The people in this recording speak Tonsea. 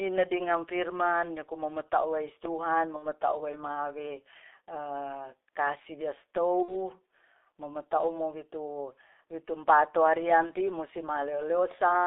mededidedingang firman nyekumemetaoweish tuhan memetaoish mawe kasih wias tou memeta'ou mowitu-parianti mosimale leosan